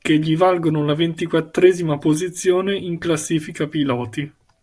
che gli valgono la ventiquattresima posizione in classifica piloti.